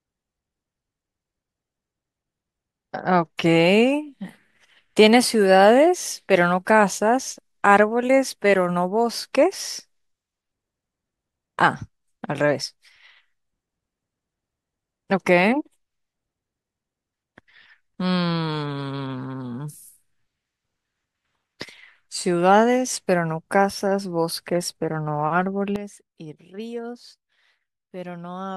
ah, Ok. Tiene ciudades, pero no casas, árboles, pero no bosques. Ah, al revés. Ok. Mm. Ciudades, pero no casas, bosques, pero no árboles, y ríos, pero no